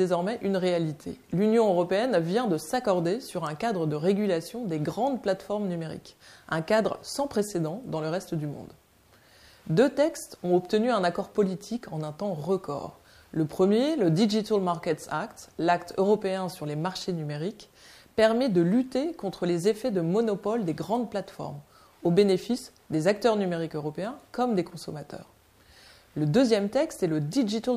désormais une réalité. L'Union européenne vient de s'accorder sur un cadre de régulation des grandes plateformes numériques, un cadre sans précédent dans le reste du monde. Deux textes ont obtenu un accord politique en un temps record. Le premier, le Digital Markets Act, l'acte européen sur les marchés numériques, permet de lutter contre les effets de monopole des grandes plateformes, au bénéfice des acteurs numériques européens comme des consommateurs. Le deuxième texte est le Digital